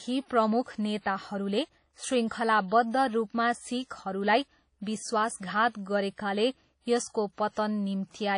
केही प्रमुख नेताहरूले श्रृङ्खलाबद्ध रूपमा सिखहरूलाई विश्वासघात गरेकाले यसको पतन निम्त्यायो।